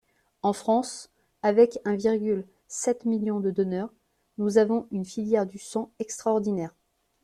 En France, avec un virgule sept million donneurs, nous avons une filière du sang extraordinaire.